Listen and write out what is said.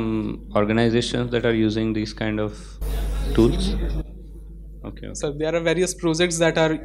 organizations that are using these kind of tools Okay, okay, So there are various projects that are